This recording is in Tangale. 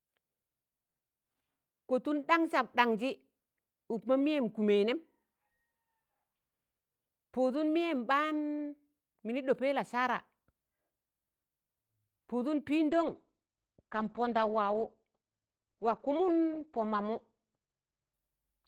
kọ tụn daṇ sab ɗ̣aṇjị ụk ma mịyẹm kụmẹị nẹm, pụụdụn mịyẹm ɓaan mịnị ɗọpẹi lasara pụụdụn pịndọn kan pọndọụ wawụ, wa kụmụn pọ, mamụ